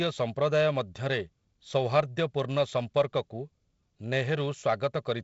ସମ୍ପ୍ରଦାୟ ମଧ୍ୟରେ ସୌହାର୍ଦ୍ଦ୍ୟପୂର୍ଣ୍ଣ ସମ୍ପର୍କକୁ ନେହରୁ ସ୍ୱାଗତ